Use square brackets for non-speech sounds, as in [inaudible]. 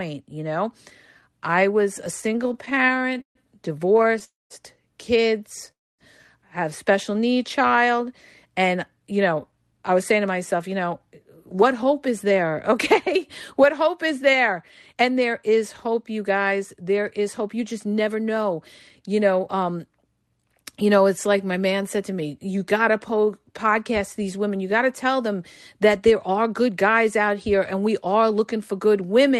you know, I was a single parent, divorced, kids, I have special need child, and you know, I was saying to myself, you know, what hope is there? [laughs] Okay. What hope is there? And there is hope, you guys. There is hope. You just never know. You know, um, you know, it's like my man said to me, you got to po- podcast these women. You got to tell them that there are good guys out here and we are looking for good women.